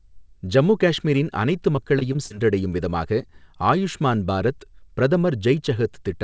ஜம்மு காஷ்மீரின் அனைத்து மக்களையும் சென்றடையும் விதமாக, ஆயுஷ்மான் பாரத் பிரதமர் ஜெய் செஹத்